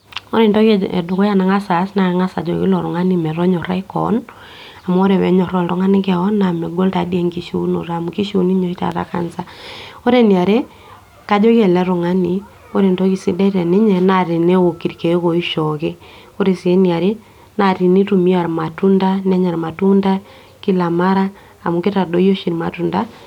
ore entoki edukuya nang'as aas naa kang'as ajoki ilo tung'ani metonyorrai kon amu ore penyorra oltung'ani kewan naa megol taa dii enkishiunoto amu kishiuni ninye oshi taata cancer, ore eniare kajoki ele tung'ani ore entoki sidai teninye naa tenewok irkeek oishooki ore sii eniare naa tinitumia irmatunda nenya irmatunda kila mara amu lkitadoyio oshi irmatunda